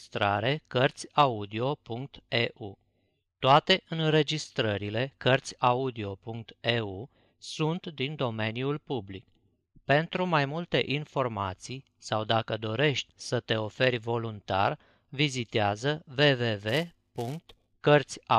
înregistrare Cărțiaudio.eu. Toate înregistrările Cărțiaudio.eu sunt din domeniul public. Pentru mai multe informații sau dacă dorești să te oferi voluntar, vizitează www.cărțiaudio.eu.